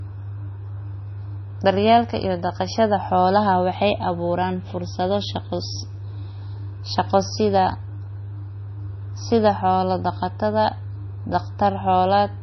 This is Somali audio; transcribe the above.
iyo daqashada xolaha waxee aburan fursado shaqa sitha xola daqatada daqtar xolad